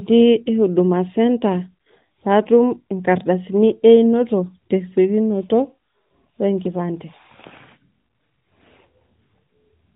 entii e Huduma centre patum inkardasini einoto tesiokinoto wenkipande.